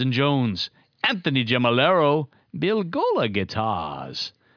Jones, Anthony Gemalero, Bill Gola Guitars,